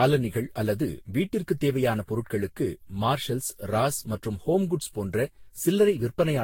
காலணிகள் அல்லது வீட்டிற்குத் தேவையான பொருட்களுக்கு, மார்ஷல்ஸ், ராஸ் மற்றும் ஹோம்குட்ஸ் போன்ற சில்லறை